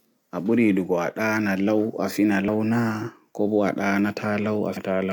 A ɓuri yiɗugo a ɗana lau a fina lau naa koɓo a ɗanata lau a finana